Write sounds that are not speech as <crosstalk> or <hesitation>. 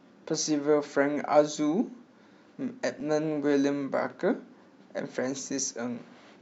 Percival Frank Aroozoo <hesitation> Edmund William Barker and Francis Ng